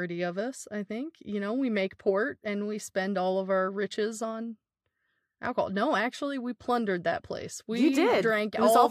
of us i think you know we make port and we spend all of our riches on alcohol no actually we plundered that place we you did. drank all, all